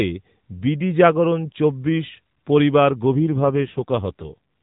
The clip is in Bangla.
বিডিজাগরণ চব্বিশ পরিবার গভীরভাবে শোকাহত